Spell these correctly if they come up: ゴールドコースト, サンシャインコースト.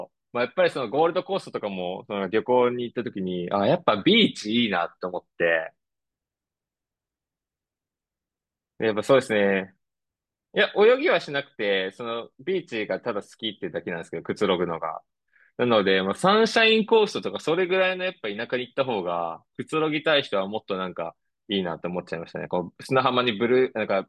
まあ、やっぱりそのゴールドコーストとかも、その旅行に行った時に、あ、やっぱビーチいいなと思って、でやっぱそうですね。いや、泳ぎはしなくて、その、ビーチがただ好きってだけなんですけど、くつろぐのが。なので、まあ、サンシャインコーストとか、それぐらいのやっぱ田舎に行った方が、くつろぎたい人はもっとなんか、いいなって思っちゃいましたね。こう、砂浜にブルー、なんか、